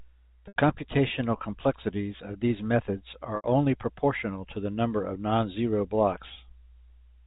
The computational complexities of these methods are only proportional to the number of non-zero blocks.